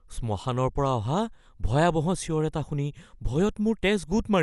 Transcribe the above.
শ্মশানৰ পৰা অহা ভয়াৱহ চিঞৰ এটা শুনি ভয়ত মোৰ তেজ গোট